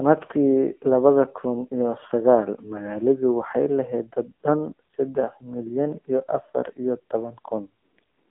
Sannadkii labada kun iyo sagalka, magaaladu waxay lahayd dad dhan sedax milyan iyo afar iyo toban kun